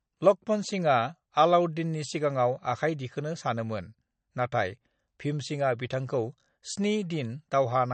"लक्ष्मणसिंहआ अलाउद्दीन नि सिगाङाव आखाइ दिखोनो सानोमोन, नाथाइ भीमसिंहआ बिथांखौ स्नि दिन दावहा